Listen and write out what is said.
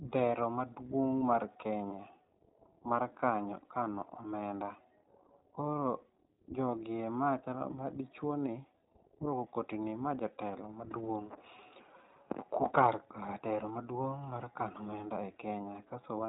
dhero maduong' mar Kenya, mar kano omenda. Koro jogi e, ma chalo madichuo ni morwako koti ni ma jatelo maduong'. Kokar ka telo maduong' mar kano omenda e Kenya. Kasto wan